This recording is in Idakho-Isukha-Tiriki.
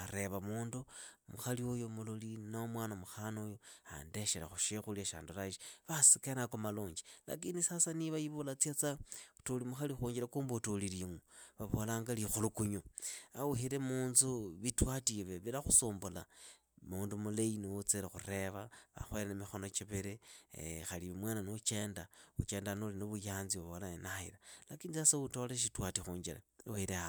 reva mundu. mukhaliuyu muloli noho mwana mukhanauyu, andekhelekhu shikhulia shaandolaishi, vas kenako malunji. Lakini sasa niva ive ulatsiatsa utoli mukhali khunjira kumbe utoli ling'u. Vavolanga likhulukunyu, a uhire munzu vitwatiivi vilakhusumbula. Mundu mulahi ni wuutsire khureva. vakhuhere na mikhono chiviri khali mwene nuuchenda uchenda nuuli na vuyanzi uvola ndahira. Lakini sasa utole shitwati khuunjira, uuhire